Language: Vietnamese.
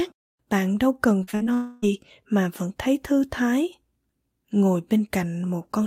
bạn đâu cần phải nói gì mà vẫn thấy thư thái ngồi bên cạnh một con